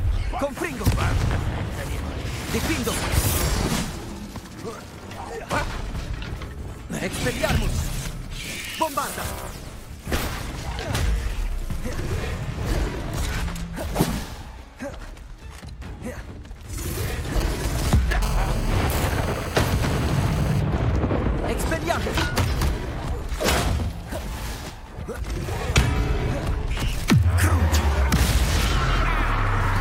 Confringo! ¡Distinto! ¡Expelliarmus! ¡Bombarda!